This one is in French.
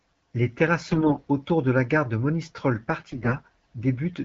Les terrassements autour de la gare de Monistrol Partida débutent